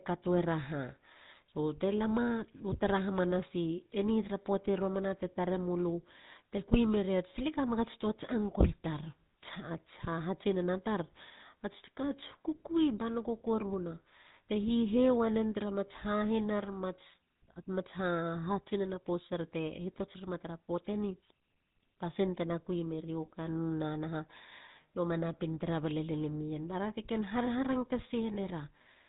katoweiera ha. so. te lama. lu tara hamanasi eni tra poati romana te taramulu. le kamegats tuats uncle tar. ats kats kukui. banoko koruna. te hihe wwene tra mats hahinar. mats hatsinana pouts tar te hihots ruma tra poate ni,. Pasin te kui meria kannou na ha luma napin taara balalel e mien. bara. raa te harharangatasi nera